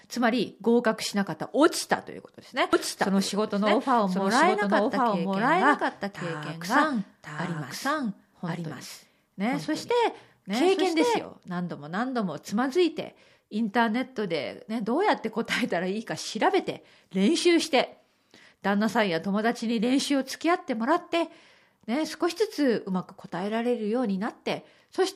つまり合格しなかった。落ちたということですね。その仕事のオファーをもらえなかった経験がたくさんあります。本当に。ね。そして経験ですよ。何度も何度もつまずいて、インターネットで、ね、どうやって答えたらいいか調べて、練習して、旦那さんや友達に練習を付き合ってもらって、ね、少しずつうまく答えられるようになってそして